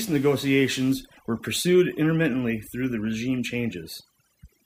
negotiations were pursued intermittently through the regime changes.